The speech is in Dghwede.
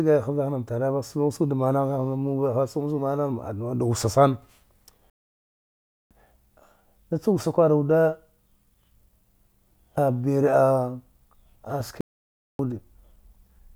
shiga za nayna taraba, wsu wse na cha wsa kwara wude a bari a ski wuda,